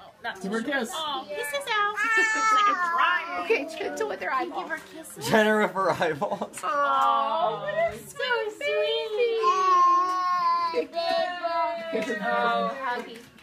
Not Give her a kiss. Oh, kisses out. like okay, to, to with her eyeballs. Give her kisses. Jenner with her eyeballs. Oh, it's so, so sweet. sweet. oh, huggy.